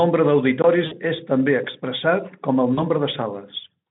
nombre d'auditoris és també expressat com el nombre de sales.